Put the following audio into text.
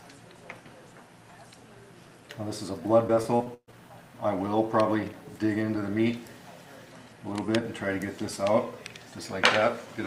Now this is a blood vessel. I will probably dig into the meat a little bit and try to get this out, just like that. Get